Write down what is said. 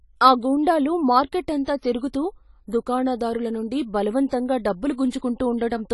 ఆ గూండాలు మార్కెట్ అంతా తిరుగుతూ దుకాణదారుల నుండి బలవంతంగా డబ్బులు గుంజుకుంటూ ఉండడంతో